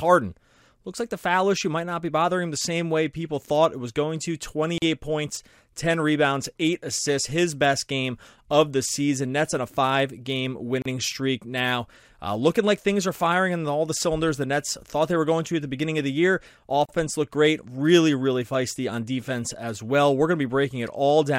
Harden looks like the foul issue might not be bothering him the same way people thought it was going to. 28 points, 10 rebounds, 8 assists, his best game of the season. Nets on a five game winning streak now. Uh, looking like things are firing and all the cylinders the Nets thought they were going to at the beginning of the year. Offense looked great, really, really feisty on defense as well. We're going to be breaking it all